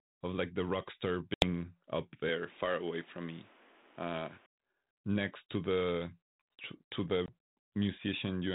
of like the rock star being up there far away from me uh, next to the to the musician you